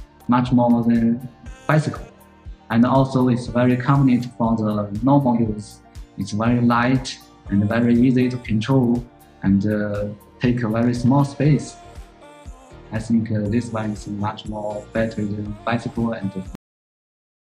much more than bicycle. And also, it's very convenient for the normal use. It's very light and very easy to control, and uh, take a very small space. I think uh, this one is much more better than bicycle and